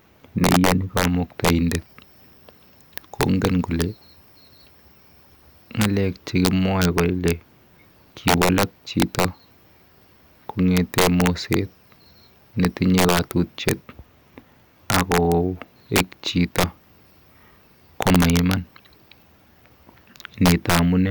neiyoni kamuktainde kongen kole ng'alek chekimwoe kiwalak chito kong'ete moset netinye katutiet akoek chito ko maiman nito amune